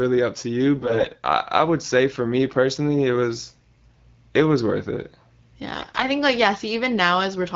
really up to you but I, I would say for me personally it was it was worth it yeah i think like yeah see even now as we're